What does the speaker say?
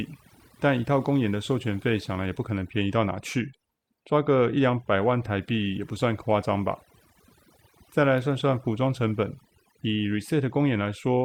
比。但一套公演的授权费，想来也不可能便宜到哪去。抓个一两百万台币也不算夸张吧。再来算算服装成本，以 Reset 公演来说，